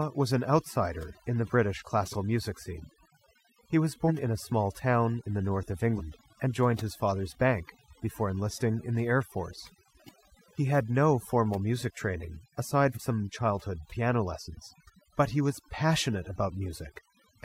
was an outsider in the British classical music scene. He was born in a small town in the north of England and joined his father's bank before enlisting in the Air Force. He had no formal music training aside some childhood piano lessons, but he was passionate about music,